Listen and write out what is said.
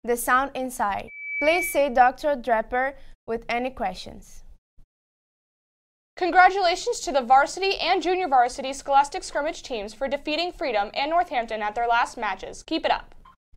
The Sound Inside. Please see Dr. Draper with any questions. Congratulations to the varsity and junior varsity scholastic scrimmage teams for defeating Freedom and Northampton at their last matches. Keep it up.